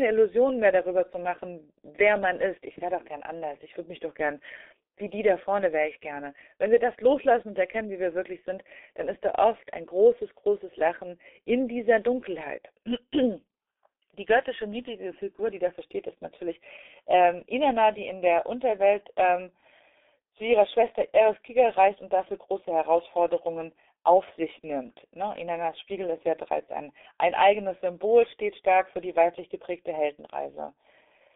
Illusionen mehr darüber zu machen, wer man ist. Ich wäre doch gern anders. Ich würde mich doch gern wie die da vorne wäre ich gerne. Wenn wir das loslassen und erkennen, wie wir wirklich sind, dann ist da oft ein großes, großes Lachen in dieser Dunkelheit. Die göttische mythische Figur, die dafür steht, ist natürlich ähm, Inanna, die in der Unterwelt ähm, zu ihrer Schwester Eris Kigal reist und dafür große Herausforderungen auf sich nimmt. Ne? Inannas Spiegel ist ja bereits ein, ein eigenes Symbol, steht stark für die weiblich geprägte Heldenreise.